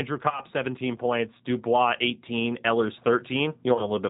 Andrew Copp, 17 points. Dubois, 18. Ehlers, 13. You little bit